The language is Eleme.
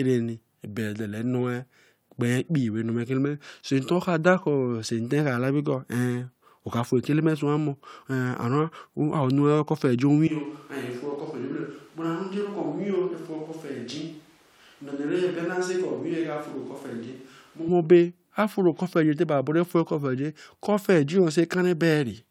areni be dele noe kpenpee so so ekan eleme. sin ten ka labi koh ehn. oka fu ekan eleme swan eleme swan mo. aro noe okafeign owinworo. okpranwo njeru ko owinyo a fu ofeign no nee ra bensay owina ra sa fue okan feigine. mor bae a furi ekan feigne tay ayen bra fur akan feigine. ekan feigne ra ekan bae ni,